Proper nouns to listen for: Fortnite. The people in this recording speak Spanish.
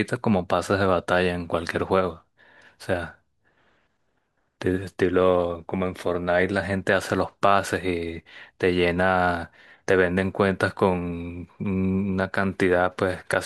ahorita como pases de batalla en cualquier juego. O sea, de- estilo como en Fortnite la gente hace los pases y te llena, te venden cuentas con una cantidad, pues casi